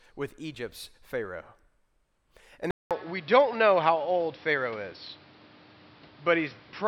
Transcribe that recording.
with Egypt's Pharaoh. And now, we don't know how old Pharaoh is, but he's